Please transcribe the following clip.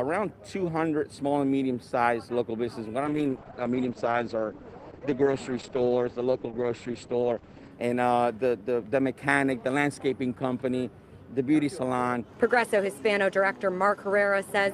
around 200 small and medium-sized local businesses. What I mean uh, medium-sized are the grocery stores, the local grocery store, and uh, the, the, the mechanic, the landscaping company, the beauty salon. Progreso Hispano director Mark Herrera says